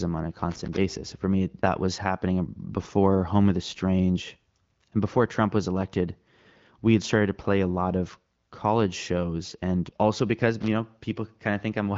on a constant basis. For me, that was happening before Home of the Strange and before Trump was elected. We had started to play a lot of college shows. And also because, you know, people kind of think I'm